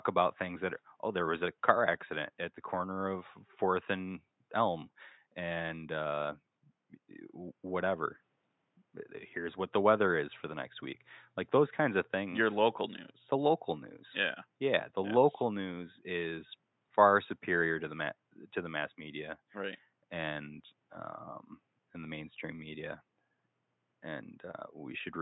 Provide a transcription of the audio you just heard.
about things that are, oh there was a car accident at the corner of 4th and Elm and uh whatever here's what the weather is for the next week like those kinds of things your local news the local news yeah yeah the yes. local news is far superior to the ma- to the mass media, right? And um, and the mainstream media, and uh, we should